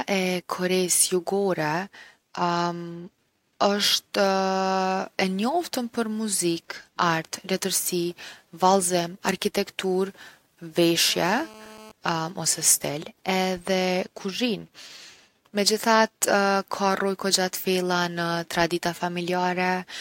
e Koresë Jugorë osht e njoftun për muzikë, art, letërsi, vallëzim, arkitekturë, veshje ose stil edhe kuzhinë. Megjithatë ka rrojë kogja t’fella në tradita familjare